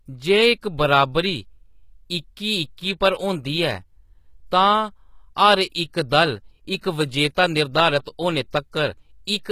जे इक बराबरी इक्की-इक्की पर होंदी ऐ, तां हर इक दल इक विजेता निर्धारत होने तक्कर